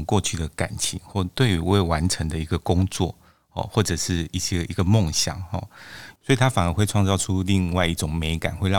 过去的感情，或对于未完成的一个工作，哦，或者是一些一个梦想，哦，所以它反而会创造出另外一种美感，会让